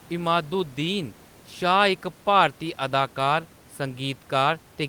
इमादुद्दीन शाह इक भारती अदाकार, संगीतकार ते